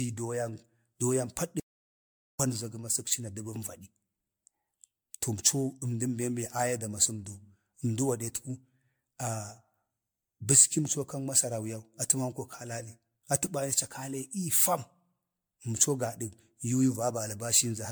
doyan, doyan padədən kwan za ga masə na dəbən vadi, to əmco əmdən bee be aya damasə - əmdu gadetku bəskimso kan masarau yau, ati yau kalali, atə ba aca kalalee ii fam, əmco gadan yu yuu va ban albashin za